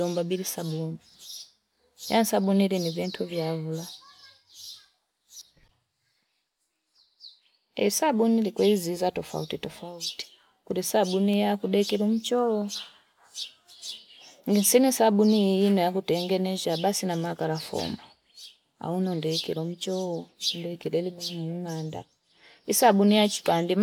bili saabuni, yan sabuni ilintu vya uvule, eh sabuni ikwezi za tofauti tofauti kuli sabuni ya kudekile choo, kunisabuni iliyekutengeneza basi nama karama foma au nandeke neicho kuleke mulimung'anda ni sabuni ya chipakande